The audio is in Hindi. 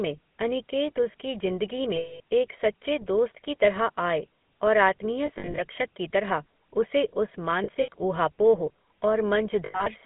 में, अनिकेत उसकी जिंदगी में, एक सच्चे दोस्त की तरह आये, और आत्मीय संरक्षक की तरह, उसे उस मानसिक ऊहापोह, और मंझधार से,